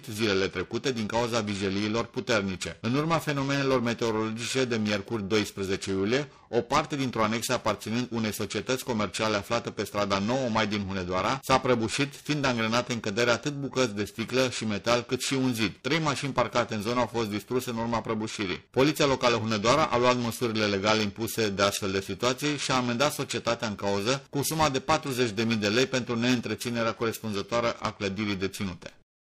zilele trecute din cauza vijeliilor puternice. În urma fenomenelor meteorologice de miercuri 12 iulie, o parte dintr-o anexă aparținând unei societăți comerciale aflată pe strada 9 mai din Hunedoara s-a prăbușit, fiind angrenate în cădere atât bucăți de sticlă și metal cât și un zid. Trei mașini parcate în zonă au fost distruse în urma prăbușirii. Poliția locală Hunedoara a luat măsurile legale impuse de astfel de situații și a amendat societatea în cauză cu suma de 40.000 de lei pentru pentru neîntreținerea corespunzătoare a clădirii deținute.